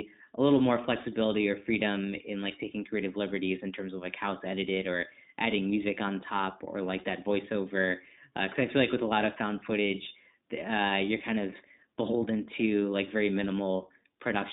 a little more flexibility or freedom in like taking creative liberties in terms of like how it's edited or adding music on top or like that voiceover. Because uh, I feel like with a lot of found footage, uh, you're kind of beholden to like very minimal production